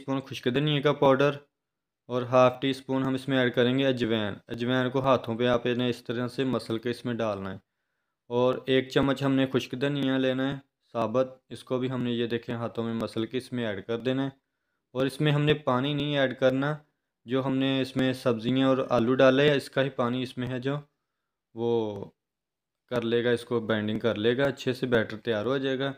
teaspoon खुश्क धनिया का पाउडर और हाफ़ टी स्पून हम इसमें ऐड करेंगे अजवैन अजवैन को हाथों पे आपने इस तरह से मसल के इसमें डालना है और एक चम्मच हमने खुश्क धनिया लेना है साबत इसको भी हमने ये देखें हाथों में मसल के इसमें ऐड कर देना है और इसमें हमने पानी नहीं ऐड करना जो हमने इसमें सब्जियां और आलू डाले इसका ही पानी इसमें है जो वो कर लेगा इसको बैंडिंग कर लेगा अच्छे से बैटर तैयार हो जाएगा